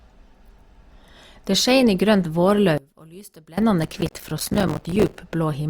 Det skein i grønt vårlauv og lyste blendande kvitt frå snø mot djup, blå